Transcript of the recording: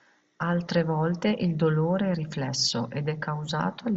Altre volte il dolore è riflesso ed è causato a